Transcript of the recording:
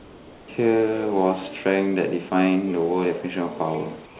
here was strength that define the world's definition of power